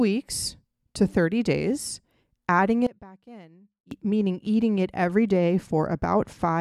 weeks to 30 days, adding it back in, e- meaning eating it every day for about five